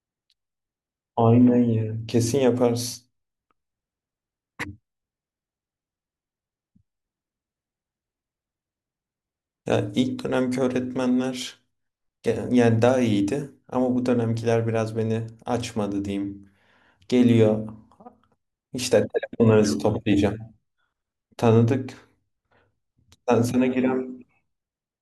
Aynen ya. Kesin yaparsın. Ya ilk dönemki öğretmenler Gelen- Yani daha iyiydi ama bu dönemkiler biraz beni açmadı diyeyim. Geliyor işte telefonlarınızı toplayacağım. Tanıdık. Sen, sana giren